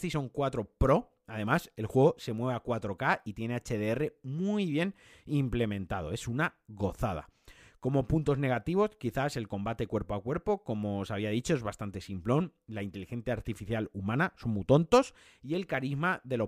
PlayStation 4 Pro Además, el juego se mueve a 4K y tiene HDR muy bien implementado. Es una gozada. Como puntos negativos, quizás el combate cuerpo a cuerpo, como os había dicho, es bastante simplón. La inteligencia artificial humana son muy tontos y el carisma de los